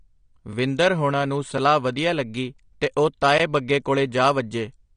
ਵਿੰਦਰ ਹੋਣਾ ਨੂੰ ਸਲਾਹ ਵਧੀਆ ਲੱਗੀ ਤੇ ਉਹ ਤਾਏ ਬੱਗੇ ਕੋਲੇ ਜਾ ਵੱਜੇ.